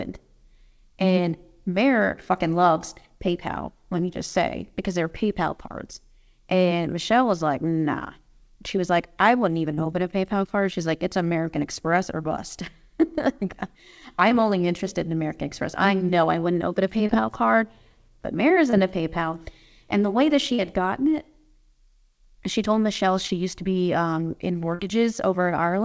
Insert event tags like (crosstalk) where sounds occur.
And Merritt fucking loves PayPal, let me just say, because they're PayPal cards. And Michelle was like, nah, she was like, I wouldn't even open a PayPal card. She's like, it's American Express or bust. (laughs) I'm only interested in American Express. I mm-hmm. know I wouldn't open a PayPal card, but Mara's into PayPal. And the way that she had gotten it, she told Michelle she used to be um, in mortgages over in Ireland